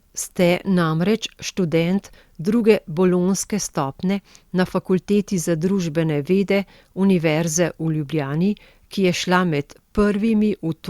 Ste namreč študent druge bolonjske stopnje na Fakulteti za družbene vede Univerze v Ljubljani, ki je šla med prvimi v